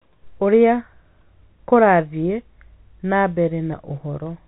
ũrĩa kũrathiĩ na mbere na ũhoro